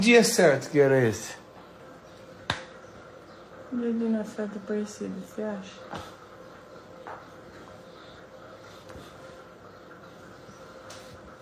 dia certo que era esse? Dia de Nossa Senhora Aparecida, você acha?